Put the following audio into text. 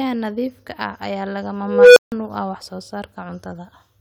Biyaha nadiifka ah ayaa lagama u ah wax soo saarka cuntada.